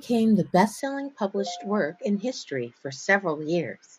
became the best selling published work in history for several years.